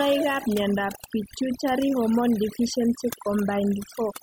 miondop pituitary hormone deficiency, combined 4?